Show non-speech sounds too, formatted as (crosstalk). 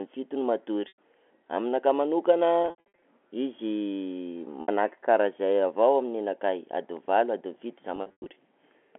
fito no matory, aminakahy manokana izy (hesitation) manahaka karaha zay avao amin'ny nenakahy adiny valo, adiny fito zaho matory.